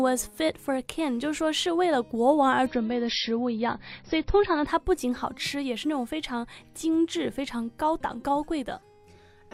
was fit for a king，就是说是为了国王而准备的食物一样。所以通常呢，它不仅好吃，也是那种非常精致、非常高档、高贵的。